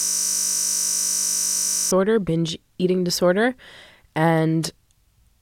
disorder, binge eating disorder, and